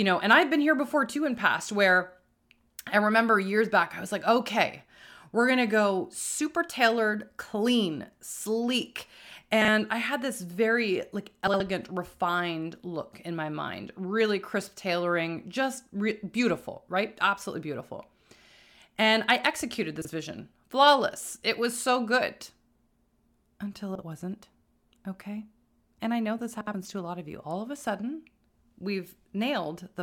know, and I've been here before too in past where I remember years back, I was like, okay, we're gonna go super tailored, clean, sleek. And I had this very like elegant, refined look in my mind, really crisp tailoring, just re- beautiful, right? Absolutely beautiful. And I executed this vision. Flawless. It was so good. Until it wasn't. Okay? And I know this happens to a lot of you. All of a sudden, we've nailed the